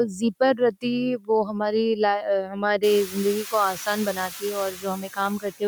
زیپر رہتا وہ ہماری زندگی کو آسان بناتی اور جو۔ ہمیں کام کرتے ہیں